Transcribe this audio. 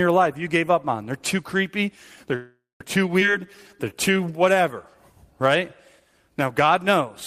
your life you gave up on. They're too creepy, they're too weird, they're too whatever, right? Now, God knows.